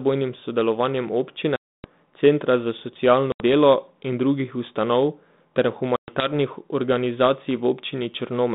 medsebojnim sodelovanjem občine, centra za socialno delo in drugih ustanov ter humanitarnih organizacij v občini Črnomelj.